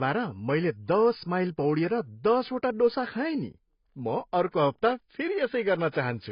मैले दस माइल पौडिएर दसवटा डोसा खाएँ नि। म अर्को हप्ता फेरि यसै गर्न चाहन्छु।